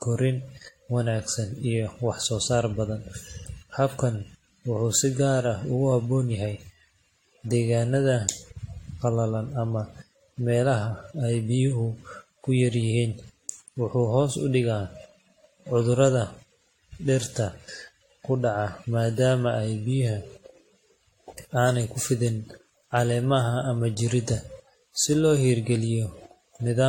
korriin wanaagsan iyo wax-soo-saar badan. Habkan wuxuu si gaar ah ugu habboon yahay deegaannada qallalan ama meelaha biyuhu ku yar yihiin. Wuxuu hoos u dhigaa cudurrada dhirta ku dhaca, maadaama biyaha aysan ku fidan caleemaha ama jirridda. Si loo hirgeliyo nidaamkan, waa in si sax ah loo qorsheeyo oo loo rakibaa qalabka